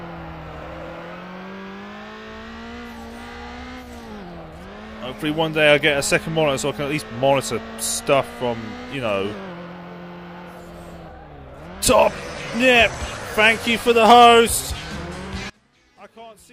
Hopefully one day I'll get a second monitor so I can at least monitor stuff from, you know... Top! Nip, Yeah. Thank you for the host! I can't see